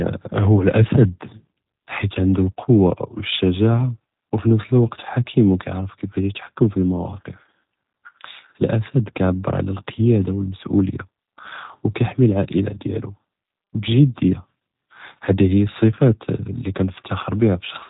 הוא אלאסד, חית ענדו אלכּוואה ואלשג'עה, ופין נאפס אלזמן חכּים וקיארעף כיפאה יתהכּם פלמוואקף, אלאסד קיעבר על אלקיאדה ואלמס'וליה וקיהמי אלעאילה דיאלו בּג'דיה, האדי היא אלסיפאת אללי קנפתכר ביהא